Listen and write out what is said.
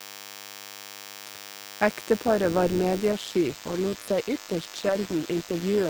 Ekteparet var mediesky og lot seg ytterst sjelden intervjue